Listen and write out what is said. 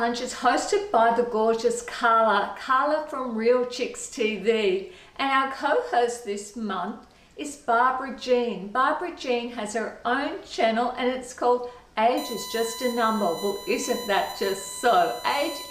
is hosted by the gorgeous Carla, Carla from Real Chicks TV. And our co-host this month is Barbara Jean. Barbara Jean has her own channel and it's called Age is Just a Number. Well, isn't that just so? Age